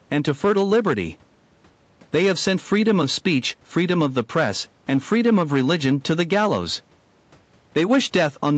and to fertile liberty. They have sent freedom of speech, freedom of the press, and freedom of religion to the gallows. They wish death on